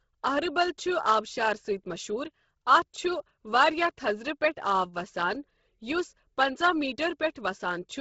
اہربل چھ آبشار سۭتۍ مَشہوٗر اَتھ چھ واریاہ تھزرٕ پؠٹھ آب وسان یس پنٛژاہ میٖٹر پؠٹھ وسان چھ